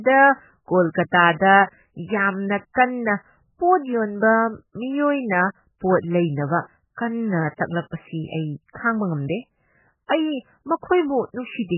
ꯀꯣꯜꯀꯥꯇꯥꯗ ꯌꯥꯝꯅ ꯀꯟꯅ ꯄꯣꯠ ꯌꯣꯟꯕ ꯃꯤꯑꯣꯏꯅ ꯄꯣꯠ ꯂꯩꯅꯕ ꯀꯟꯅ ꯇꯛꯂꯛꯄꯁꯤ ꯑꯩ ꯈꯥꯡꯕ ꯉꯝꯗꯦ ꯫ ꯑꯩ ꯃꯈꯣꯏꯕꯨ ꯅꯨꯡꯁꯤꯗꯦ